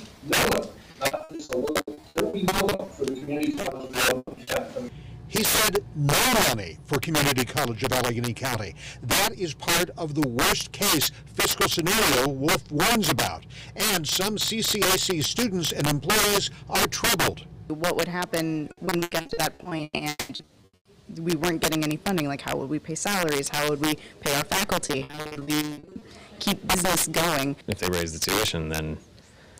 no money, not just a little, there will be no money for the community college of Allegheny County. He said no money for Community College of Allegheny County. That is part of the worst case fiscal scenario Wolf warns about. And some CCAC students and employees are troubled. What would happen when we got to that point and we weren't getting any funding? Like, how would we pay salaries? How would we pay our faculty? How would we keep business going? If they raise the tuition, then